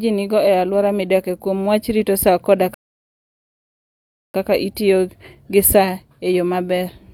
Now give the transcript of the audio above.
ji nigo e alwora midakie kuom wach rito sa koda kaka itiyo gi sa e yo maber.